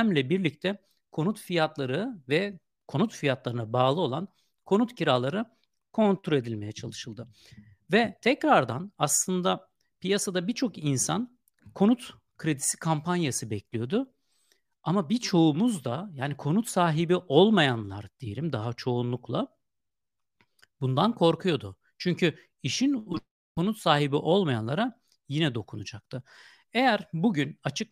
birlikte konut fiyatları ve konut fiyatlarına bağlı olan konut kiraları kontrol edilmeye çalışıldı. Ve tekrardan aslında piyasada birçok insan konut kredisi kampanyası bekliyordu. Ama birçoğumuz da yani konut sahibi olmayanlar diyelim daha çoğunlukla bundan korkuyordu. Çünkü işin konut sahibi olmayanlara yine dokunacaktı. Eğer bugün